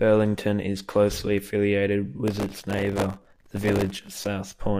Burlington is closely affiliated with its neighbor, the village of South Point.